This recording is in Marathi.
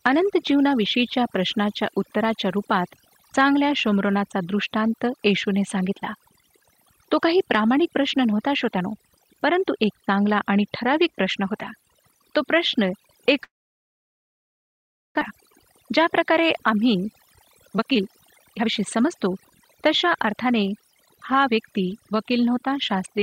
अनंत जीवनाविषयीच्या प्रश्नाच्या उत्तराच्या रूपात चांगल्या शोमरोनाचा दृष्टांत येशूने सांगितला तो काही प्रामाणिक प्रश्न नव्हता श्रोत्यानो परंतु एक चांगला आणि ठराविक प्रश्न होता तो प्रश्न एका ज्या प्रकारे आम्ही वकील ह्याविषयी समजतो तशा अर्थाने हा व्यक्ती वकील नव्हता शास्त्री